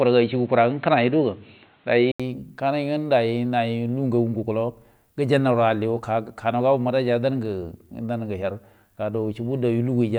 ajicie gukuragə ngwə kənay guroga, kanay day na rə lugu njagu ngwə gukullaw gəjannawrə alligo kanaw gabow maday ya dangə hər ga wuce bu dawrə lugu yəjan